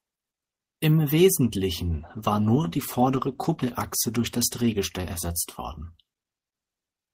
Im Wesentlichen war nur die vordere Kuppelachse durch das Drehgestell ersetzt worden.